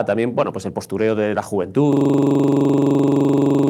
también, bueno, pues el postureo de la juventud,